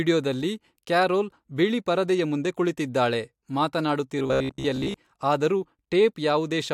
ವೀಡಿಯೊದಲ್ಲಿ, ಕ್ಯಾರೊಲ್ ಬಿಳಿ ಪರದೆಯ ಮುಂದೆ ಕುಳಿತಿದ್ದಾಳೆ, ಮಾತನಾಡುತ್ತಿರುವ ರೀತಿಯಲ್ಲಿ, ಆದರೂ ಟೇಪ್ ಯಾವುದೇ